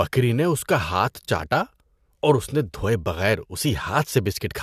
بکری نے اس کا ہاتھ چاٹا، اور اس نے دھوئے بغیر اسی ہاتھ سے بسکٹ کھا